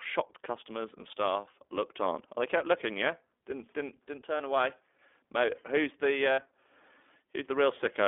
shocked customers and staff looked on. Oh, they kept looking, yeah. Didn't didn't didn't turn away. Mate, who's the uh, who's the real sicko